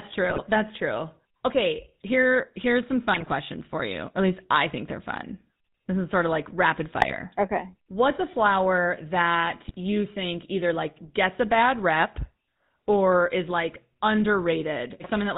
true. That's true. Okay, here here's some fun questions for you. Or at least I think they're fun. This is sort of like rapid fire. Okay. What's a flower that you think either like gets a bad rep or is like underrated? Something that